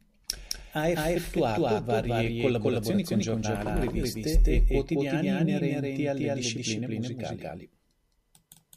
Ha effettuato varie collaborazioni con giornali, riviste e quotidiani inerenti alle discipline musicali.